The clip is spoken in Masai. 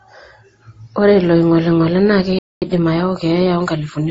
Ore ilo ongolingoli naa keidim ayau keya oo nkalifuni